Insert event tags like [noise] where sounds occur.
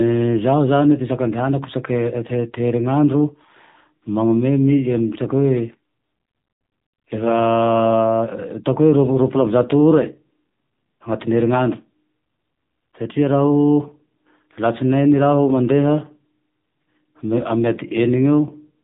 izaho zane ty isaky andehanako, isan-ke te-te-ty heren'andro, manome eo amy isaky hoe [hesitation] atao hoe eo amin'ny roampolo amy zato ora, anatin'ny herin'andro, satria raho latsinainy raho mandeha eo amy adiny enine eo,